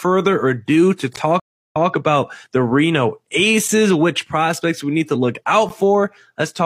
further ado, to talk about the Reno Aces, which prospects we need to look out for, let's talk